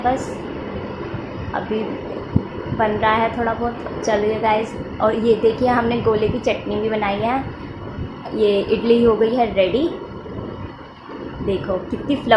बस अभी बन रहा है थोड़ा बहुत चलिए गाइस और ये देखिए हमने गोले की चटनी भी बनाई है ये इडली हो गई है रेडी देखो कितनी